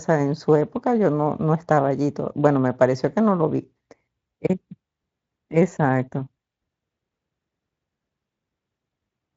sea, en su época yo no, no estaba allí todo. Bueno, me pareció que no lo vi. E- Exacto.